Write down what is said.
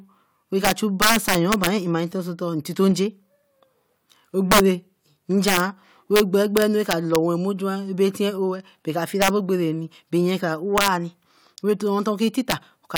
eka chu dan nsan imaso otor ntito nje, ogbore njian, Way gbegbenu ra ka loo mu juen bae tien owe eka fera bo ogbere be yen kra owari, tere ton kitiia aka